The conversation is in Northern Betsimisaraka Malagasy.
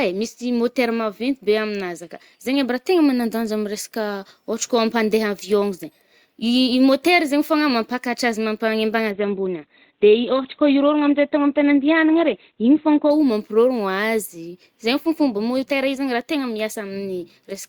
e, misy môtera maventy be aminazy akà. zaigny aby raha tegna magnandanja amy resaka, ôhatro kô apande avión zay, môtera zaigny fô mampakatra azy mampanembogna azy ambony agny. De i ôhotro kô irôrogny aminje tônga amy tagny andihànagna re, igny fô koao mampirôrogno azy i, zaigny fô ny fômba, môtera i zagny raha tegna miasa amin’i resaka